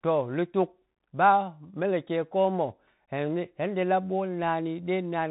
toh lutuk ba meleke ko mma̱ hen nɗe la boolnaan yi ɗe naan